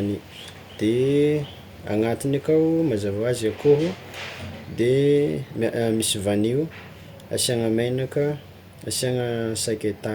vanio de agnatiny aka mazava hoazy akoho misy vanio, asiagna menaka, asiagna sakaitany,